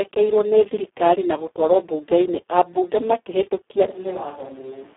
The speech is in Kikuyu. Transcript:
wathondekiruo ni thirikari na gũtwaro bugeini, abunge amkihitũkia, ni watho mũru.